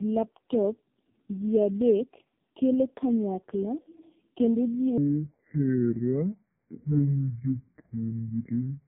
laptop ji adek kelo kanyakla kendo jiwo hera kuom jopuonjre.